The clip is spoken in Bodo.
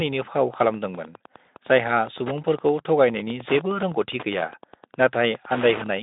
रानीनि फाव खालामदोंमोन, जायहा सुबुंफोरखौ थगायनायनि जेबो रोंग'थि गैया, नाथाय आन्दायहोनाय